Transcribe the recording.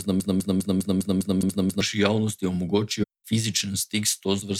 širši javnosti omogočijo fizičen stik s to